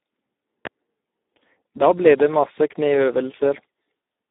- Da ble det masse kneøvelser.